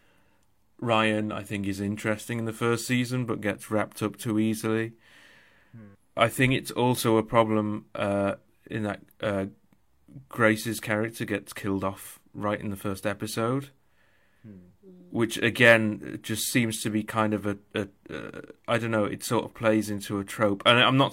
Ryan. I think is interesting in the first season, but gets wrapped up too easily. Hmm. I think it's also a problem uh, in that uh, Grace's character gets killed off right in the first episode, hmm. which again just seems to be kind of a, a uh, I don't know. It sort of plays into a trope, and I'm not